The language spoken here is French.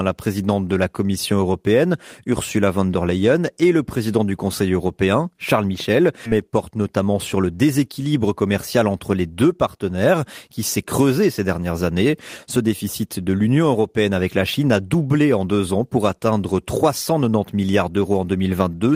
la présidente de la Commission européenne, Ursula von der Leyen, et le président du Conseil européen, Charles Michel. sommet porte notamment sur le déséquilibre commercial entre les deux partenaires qui s'est creusé ces dernières années. Ce déficit de l'Union européenne avec la Chine a doublé en deux ans pour atteindre 390 milliards d'euros en 2022.